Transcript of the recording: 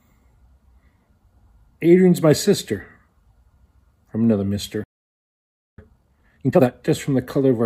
Adrian's my sister from another mister. You can tell that just from the color of our